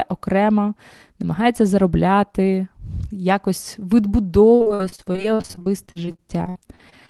окремо, намагається заробляти, якось відбудовує своє особисте життя.